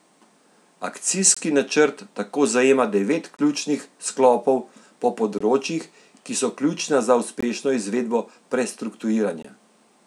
Akcijski načrt tako zajema devet ključnih sklopov po področjih, ki so ključna za uspešno izvedbo prestrukturiranja.